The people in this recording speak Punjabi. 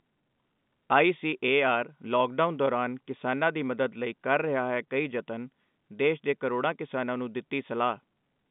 ਆਈਸੀਏਆਰ ਲੌਕਡਾਊਨ ਦੌਰਾਨ ਕਿਸਾਨਾਂ ਦੀ ਮਦਦ ਲਈ ਕਰ ਰਿਹਾ ਹੈ ਕਈ ਜਤਨ, ਦੇਸ਼ ਦੇ ਕਰੋੜਾਂ ਕਿਸਾਨਾਂ ਨੂੰ ਦਿੱਤੀ ਸਲਾਹ